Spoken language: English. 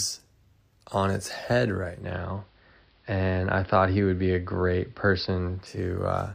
on its head right now and I thought he would be a great person to uh,